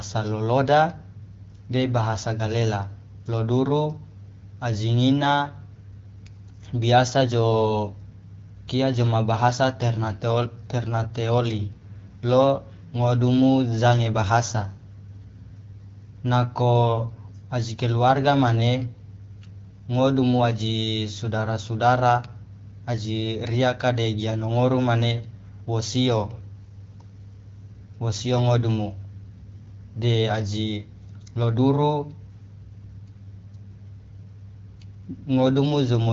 loloda de bahasa galela lo duru aji ngina biasa jo ma bahasa ternate oli lo ngodumu jange bahasa nako aji keluarga mane ngodumu aji sudara sudara aji riaka de gia nongoru mane wo sio wo sio ngodumu de aji lo duru ngodumu